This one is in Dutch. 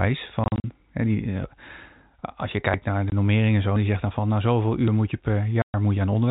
Van, hè, die, eh, als je kijkt naar de normeringen zo, die zegt dan van nou zoveel uur moet je per jaar moet je aan onderwijs